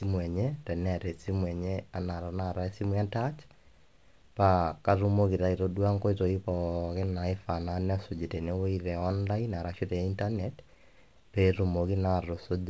esimu enye teneatai esimu enye anaa tenakata esimu entach, paa atumoki taa aitodua inkoitoi pooki naifaa naa nesuj tenewueji e online ashu te internet pee etumoki naa atusuja